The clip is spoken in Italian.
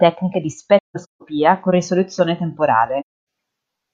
tecniche di spettroscopia con risoluzione temporale.